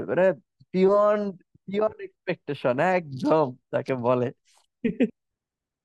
মানে beyond beyond expectation একদম তাকে বলে